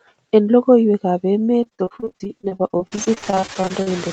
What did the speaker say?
En logoiwek ab emet tovuti nebo ofisit tab kondoidet